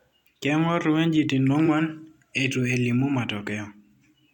Kengor wejitin onguan etu elimu matokeo